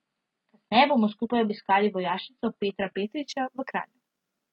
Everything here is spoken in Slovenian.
Kasneje bodo skupaj obiskali vojašnico Petra Petriča v Kranju.